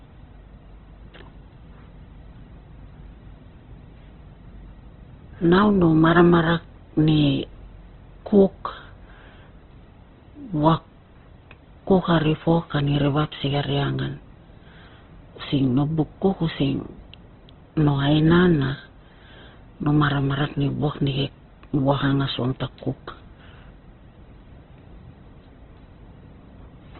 Nau no maramarak ni kuk, wuak, kuk ari pok ani ri vap asi kari angan, using no buk kuk using no aina na no maramarak ni wuak ni ke wuak ang asukang ta kuk.